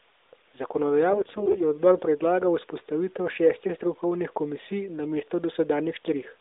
Zakonodajalcu je odbor predlagal vzpostavitev šestih strokovnih komisij namesto dosedanjih štirih.